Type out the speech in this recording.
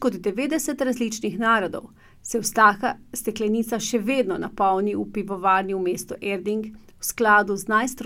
kot devetdeset različnih narodov, se vsaka steklenica še vedno napolni v pivovarni v mestu Erding v skladu z